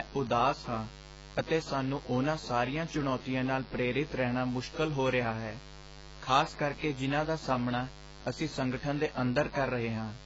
ਉਦਾਸ ਹਾਂ ਅਤੇ ਸਾਨੂੰ ਉਹਨਾਂ ਸਾਰੀਆਂ ਚੁਣੌਤੀਆਂ ਨਾਲ ਪ੍ਰੇਰਿਤ ਰਹਿਣਾ ਮੁਸ਼ਕਲ ਹੋ ਰਿਹਾ ਹੈ, ਖ਼ਾਸ ਕਰਕੇ ਜਿਨ੍ਹਾਂ ਦਾ ਸਾਹਮਣਾ ਅਸੀਂ ਸੰਗਠਨ ਦੇ ਅੰਦਰ ਕਰ ਰਹੇ ਹਾਂ।